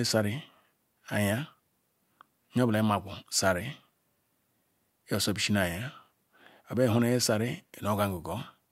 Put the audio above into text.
sanu anya nyeobula imahgwu nsaru inoh so-beh shina oba ihana nye sanu inah goh yah ngigoh